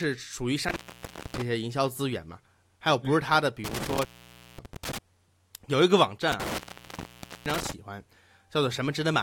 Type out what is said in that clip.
是属于商些营销资源嘛？还有不是他的，比有一个网站喜欢，叫做什么值得